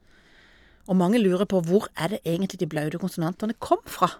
Hvor er det egentlig de blaute konsonantene kom fra?